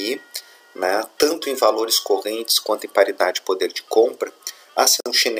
né, tanto em valores correntes quanto em paridade de poder de compra, a ascensão chinesa